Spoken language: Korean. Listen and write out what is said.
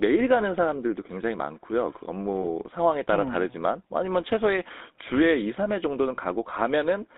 매일 가는 사람들도 굉장히 많고요. 그 업무 상황에 따라 음. 다르지만 뭐 아니면 최소의 주에 2, 3회 정도는 가고 가면은